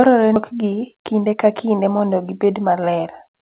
Dwarore ochokgi kinde ka kinde mondo gibed maler.